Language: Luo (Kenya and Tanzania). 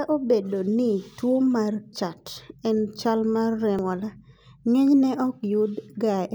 obedo ni tuo mar chat en chal mar remb anyuola, ng'enyne ok yud ga